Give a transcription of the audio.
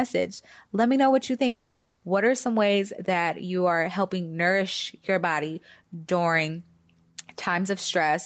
message. Let me know what you think. What are some ways that you are helping nourish your body during times of stress